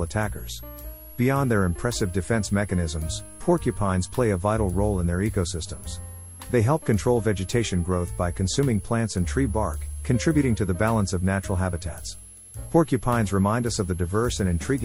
attackers. Beyond their impressive defense mechanisms, porcupines play a vital role in their ecosystems. They help control vegetation growth by consuming plants and tree bark, contributing to the balance of natural habitats. Porcupines remind us of the diverse and intriguing